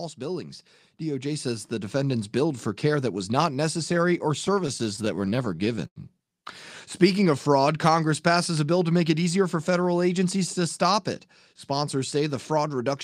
false billings. DOJ says the defendants billed for care that was not necessary or services that were never given. Speaking of fraud, Congress passes a bill to make it easier for federal agencies to stop it. Sponsors say the Fraud Reduction